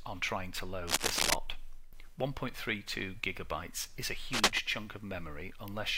on trying to load this lot. 1.32 gigabytes is a huge chunk of memory unless